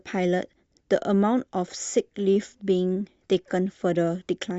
pilot the amount of sick leave being taken further declined